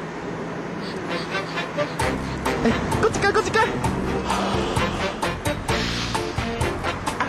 诶，几盖？几盖？